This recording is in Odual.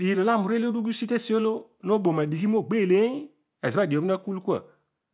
ami urele ughi usi tesiolo no bo madighi niogbeeleiy ezobho nakel kua